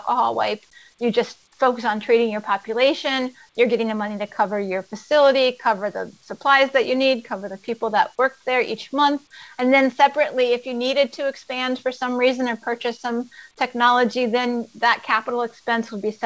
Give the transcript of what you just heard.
alcohol wipe. You just focus on treating your population. You're getting the money to cover your facility, cover the supplies that you need, cover the people that work there each month. And then separately, if you needed to expand for some reason or purchase some technology, then that capital expense would be